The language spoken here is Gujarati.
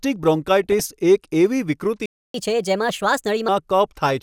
બ્રૉન્કાઇટિસ એ એક એવી વિકૃતિ છે જેમાં શ્વાસનળીમાં કફ થાય